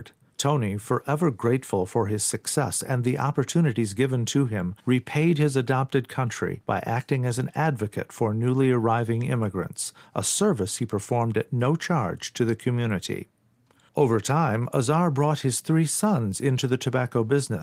Tony, forever grateful for his success and the opportunities given to him, repaid his adopted country by acting as an advocate for newly arriving immigrants, a service he performed at no charge to the community. Over time, Azar brought his three sons into the tobacco business,